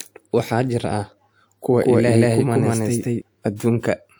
Waxaa jira kuwa Ilaahay ku manaystay adduunkan